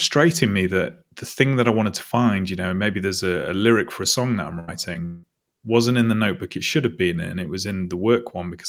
frustrating me that the thing that I wanted to find, you know, maybe there's a, a lyric for a song that I'm writing, wasn't in the notebook it should have been in. It was in the work one because